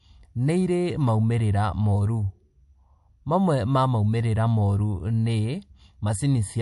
nĩ irĩ maumĩrĩra moru. Mamwe na maumĩrĩra moru nĩ, macini cia